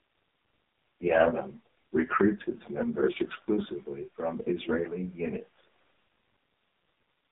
Yamam recruits its members exclusively from Israeli units.